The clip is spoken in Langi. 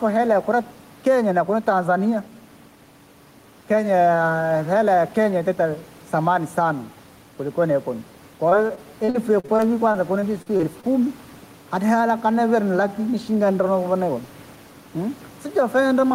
hela yakula kenya nakula tanzania. Kenya yaa- hela ya kenya yatitee thamani saana, kulikoni yakuno, kwahiyo elfu ya kura kwanza kunu jisu elfu kumi, hadee kayawire laki ni shinga hela ndrovone ingaze nirikuvaa neyoo kunuu si noo mabo amabyo ni makuulu haswa kunu tanzania, sijui afanya ndo